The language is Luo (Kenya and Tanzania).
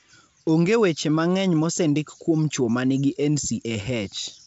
Onge weche mang'eny mosendik kuom chwo ma nigi NCAH.